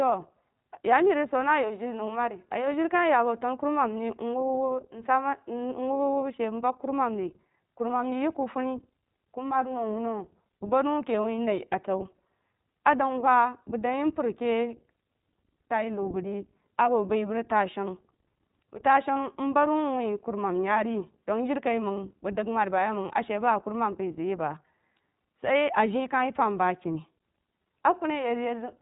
To yamiri rig səw na ayaujírí nou mari ayaujri kai ya bu tanu kuruman wubba nsa awubba shi nvak kuruman re kuruman ye ye ku vonī ku mad wuh awuno bəg məd wuh ke wah nai atau adaun hwa bəg dəg yi mpər ke taínu bəg rí a bəg bəi bəg rig ta shunu bəg ta shunu nbəd wuh wah kurumam ya rí dəg dirikaiməg bəg dəg mari bayiməng a shi ba kurumam pai zəg yi bəg sai alepam baki ne akuni ayen ziu sid